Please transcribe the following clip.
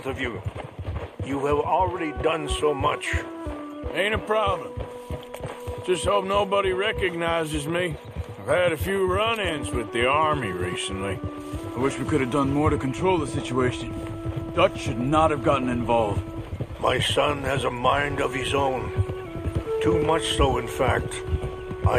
of you. You have already done so much. Ain't a problem. Just hope nobody recognizes me. I've had a few run-ins with the army recently. I wish we could have done more to control the situation. Dutch should not have gotten involved. My son has a mind of his own. Too much so, in fact. I